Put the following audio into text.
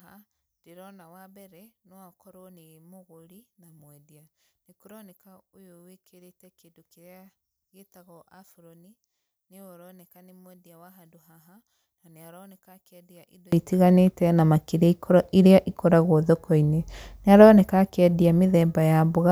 ndĩrona wa mbere, no akorwo nĩ mũgũri, na mwendia. Nĩ kũroneka ũyũ wĩkĩrĩte kĩndũ kĩrĩa gĩtagwo aburoni, nĩwe ũroneka nĩ mwendia wa handũ haha, na nĩ aroneka akĩendia indo itiganĩte, na makĩria irĩa ikoragwo thoko-inĩ. Nĩ aroneka akĩendia mĩthemba ya mboga